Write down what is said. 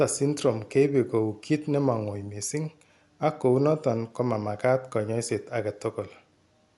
syndrome keibe kou kiit nemang'oi mising ak kounotok komamagat kanyoiset age tugul